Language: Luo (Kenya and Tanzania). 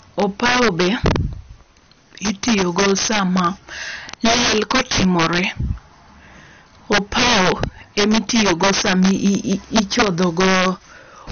Opao be itiyogo sama, liel kotimore. Opao ema itiyogo sama ichodhogo